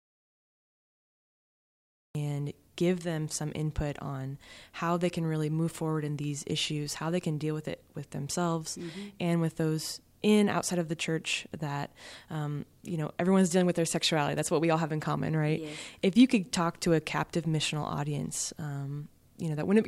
and give them some input on how they can really move forward in these issues, how they can deal with it with themselves mm-hmm. and with those in outside of the church that um, you know everyone's dealing with their sexuality that's what we all have in common right yes. if you could talk to a captive missional audience um, you know that wouldn't